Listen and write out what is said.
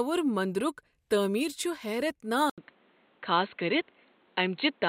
مندرُک تعمیر چھ حیرت ناک، خاص كٔرِتھ امہ چہ